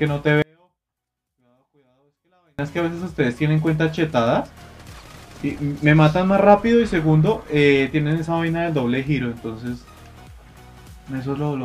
Que no te veo. Cuidado, cuidado. Es que la vaina es que a veces ustedes tienen cuenta chetadas. Y me matan más rápido y segundo, eh, tienen esa vaina del doble giro. Entonces, eso lo, lo